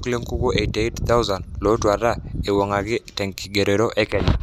le nkukuo 88,000 lotwata eiwangieki tenkigerore e Kenya.